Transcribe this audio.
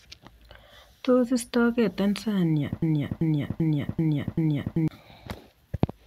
Tos istage Tanzania